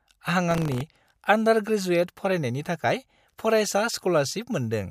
आं आंनि आन्डार-ग्रेजुएट फरायनायनि थाखाय फरायसा स्क'लारसिप मोनदों।